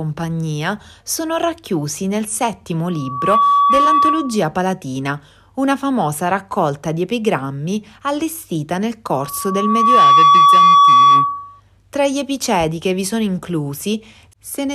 compagnia sono racchiusi nel settimo libro dell'antologia palatina, una famosa raccolta di epigrammi allestita nel corso del Medioevo bizantino. Tra gli epicedi che vi sono inclusi se ne